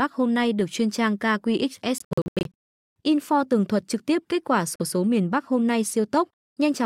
Bắc hôm nay được chuyên trang KQXSMB. Info tường thuật trực tiếp kết quả sổ số miền Bắc hôm nay siêu tốc, nhanh chóng